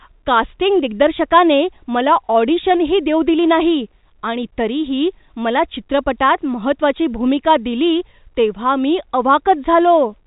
Casting दिग्दर्शकाने मला ऑडिशनही देऊ दिली नाही आणि तरीही मला चित्रपटात महत्त्वाची भूमिका दिली तेव्हा मी अवाकच झालो.